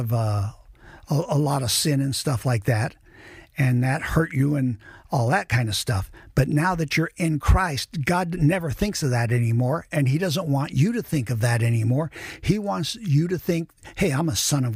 of a, a, a lot of sin and stuff like that, and that hurt you and all that kind of stuff. But now that you're in Christ, God never thinks of that anymore. And He doesn't want you to think of that anymore. He wants you to think, hey, I'm a son of